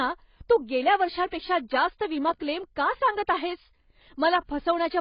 तू गेल्या वर्षापेक्षा जास्त विमा क्लेम का सांगत आहेस? मला फसवण्याच्या